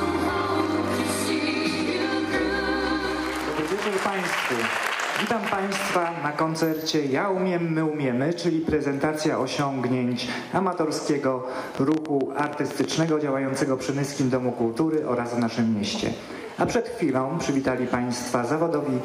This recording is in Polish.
Państwu. Witam Państwa na koncercie Ja umiem, my umiemy, czyli prezentacja osiągnięć amatorskiego ruchu artystycznego działającego przy Nyskim Domu Kultury oraz w naszym mieście. A przed chwilą przywitali Państwa zawodowi